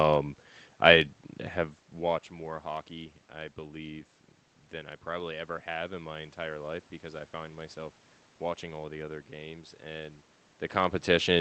Um, I have watched more hockey, I believe, than I probably ever have in my entire life because I find myself watching all the other games and the competition,